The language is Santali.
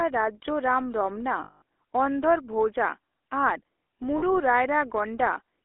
ᱨᱟᱡᱽᱡᱚ ᱨᱟᱢ ᱨᱚᱢᱱᱟ', 'ᱚᱱᱫᱷᱚᱨᱚ ᱵᱷᱳᱡᱟ' ᱟᱨ 'ᱢᱩᱨᱩ ᱨᱟᱭᱨᱟ ᱜᱚᱱᱰᱟ'